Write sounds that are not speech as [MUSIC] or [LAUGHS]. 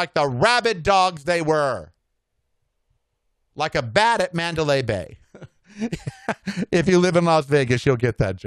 like the rabid dogs they were, like a bat at Mandalay Bay. [LAUGHS] if you live in Las Vegas, you'll get that